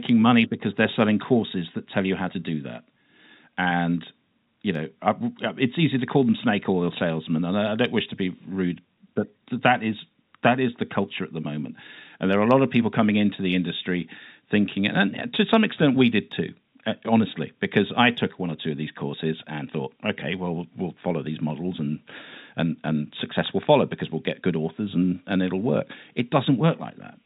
making money because they're selling courses that tell you how to do that. And you know, I, it's easy to call them snake oil salesmen, and I, I don't wish to be rude, but that is that is the culture at the moment. And there are a lot of people coming into the industry thinking, and to some extent we did too, uh, honestly, because I took one or two of these courses and thought, okay, well, we'll, we'll follow these models and, and, and success will follow because we'll get good authors and, and it'll work. It doesn't work like that.